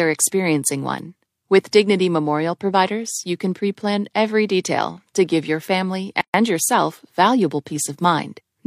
they're experiencing one. With Dignity Memorial providers, you can pre plan every detail to give your family and yourself valuable peace of mind,